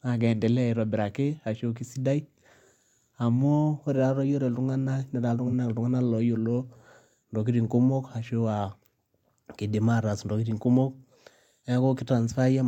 naa keendelea aitobiraki arashu kesidai amu ore taatoi ore iltunganak neetai iltunganak ooyiolo isiatin kumok, kiidim aatas intotin kumok kitaranspaa